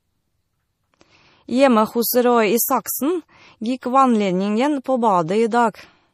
Hjemme hos Roy Isaksen gikk vannledningen på badet i dag.